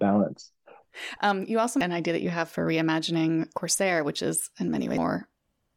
balance. Um, you also an idea that you have for reimagining Corsair, which is in many ways more